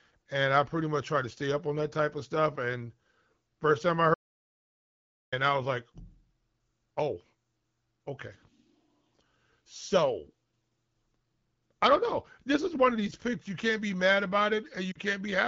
And I pretty much tried to stay up on that type of stuff. And first time I heard and I was like, oh, okay. So I don't know. This is one of these picks you can't be mad about it and you can't be